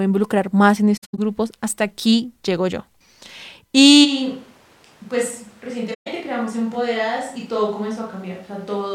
a involucrar más en estos grupos, hasta aquí llego yo. Y pues recientemente creamos Empoderadas y todo comenzó a cambiar, o sea, todo